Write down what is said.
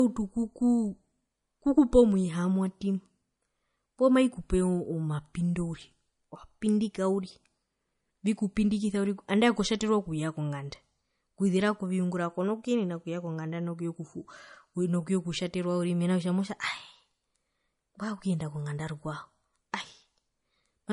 yautu okuku okupa omwihamwatima poo maikupe omapindo uri wapindika uri vikupindikisa uriri andae kotjaterwa okuya konganda okuzira koviungura kona kuyenena okuya konganda nokuye nokuye kutjaterwa uriri mena rokutja motja aee mbwae okuyenda konganda rukwao aee